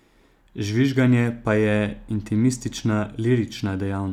Žvižganje pa je intimistična, lirična